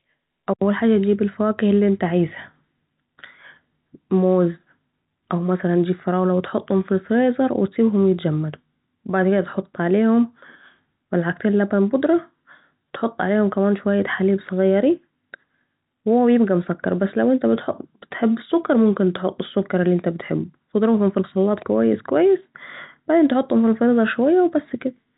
أول حاجة تجيب فواكه الي أنت عايزها موز؟ أو مثلاً تجيب فروله تحطهم في الفريزر و تسيبهم يتجمدواو و بعد كده تحط عليهم ملعقتين لبن بدرة و تحط عليهم كماني شوية حليب صغيرين و هو بيبقي مسكر بس لو أنت عايز تحط سكر تحط سكر بتاعك و تضربهم في الخلاط كويس كويس... بعدين تحطهم في الفريزر شوية و خلاص كده